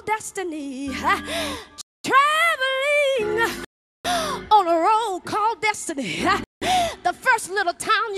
destiny. Try on a road called destiny. The first little town